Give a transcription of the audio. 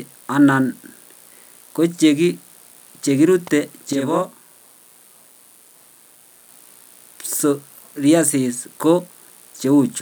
anan kochekirute chebo psoriasis ko cheu chu